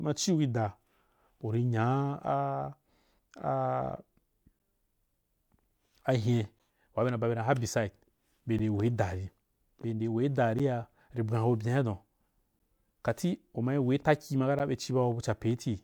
machiu ida, uri nyaa a-a ahin waa bena babe dan habiside be ndei weda ari be ndei we ida’ara, i bwan ho byenadon kati umai we takai makata bechi ba echaertii